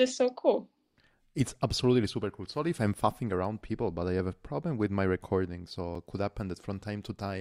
just so cool. It's absolutely super cool. Sorry if I'm faffing around people, but I have a problem with my recording. So could happen that from time to time